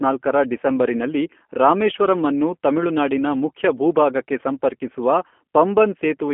ಅರವತ್ನಾಲ್ಕರ ಡಿಸೆಂಬರಿನಲ್ಲಿ, ರಾಮೇಶ್ವರಂ ಅನ್ನು ತಮಿಳುನಾಡಿನ ಮುಖ್ಯ ಭೂಭಾಗಕ್ಕೆ ಸಂಪರ್ಕಿಸುವ ಪಂಬನ್ ಸೇತುವೆಯ